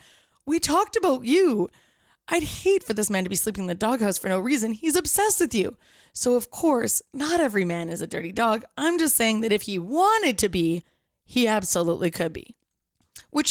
we talked about you. I'd hate for this man to be sleeping in the doghouse for no reason. He's obsessed with you. So, of course, not every man is a dirty dog. I'm just saying that if he wanted to be, he absolutely could be. Which